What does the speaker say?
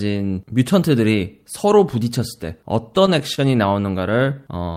가진 뮤턴트들이 서로 부딪혔을 때 어떤 액션이 나오는가를 어,